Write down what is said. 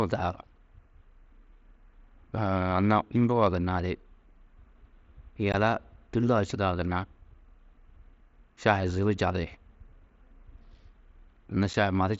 daaru. Aa, anna mundu-ã gunna adi yala Tû lau čîkã gunna šahi zidu čadi. Anna šahi madu